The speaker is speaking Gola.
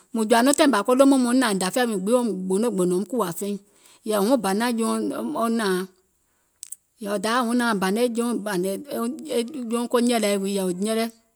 mùŋ jɔ̀ȧ nɔŋ taiŋ bȧ ko lomùŋ muìŋ nȧìŋ dafɛ̀ɛ̀ wii gbiŋ gbono gbònò wum kùwȧ feìŋ yɛ̀ì huŋ banȧŋ jouŋ nȧȧaŋ yɛ̀ì dayȧ nauŋ banè jouŋ ko nyɛ̀lɛì wii yɛ̀ì wò nyɛlɛ,